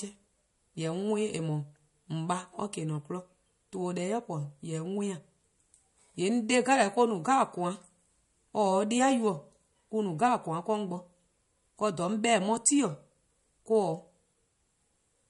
'cheh, jorwor 'on worn-ih eh :mor :on :baa' or :kele: :ne 'kmo tuh se-or deh 'i po :yee' jorwor 'on worn-ih. :yee' 'on 'de deh 'jeh or-: no :koan' deh 'jeh, or-: or 'dei' yu-: mor-: no :koan' deh 'jeh 'do 'on bo. 'Do :dha 'on 'beh-dih: 'on 'ye-a 'ti-dih 'do 'o